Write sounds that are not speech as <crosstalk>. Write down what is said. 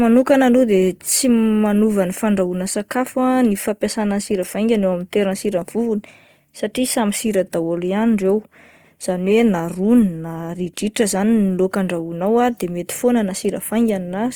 manokana aloha de tsy <hesitation> manova ny fandrahoana sakafo ah ny fampiasaina sira vaingany eo amin'ny toeran'ny sira vovony satria samy sira daholo ihany ireo izany hoe na rony na ridritra izany ny laoka andrahoanao ah de mety foana na sira vaingany na